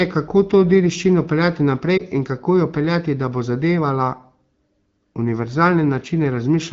kako to dediščino peljati naprej in kako jo peljati, da bo zadevala univerzalne načine razmišljanja